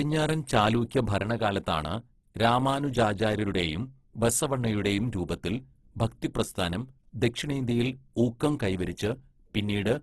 പടിഞ്ഞാറൻ ചാലൂക്യ ഭരണകാലത്താണ് രാമാനുജാചാര്യരുടെയും ബസവണ്ണയുടെയും രൂപത്തിൽ ഭക്തി പ്രസ്ഥാനം ദക്ഷിണേന്ത്യയിൽ ഊക്കം കൈവരിച്ച് പിന്നീട്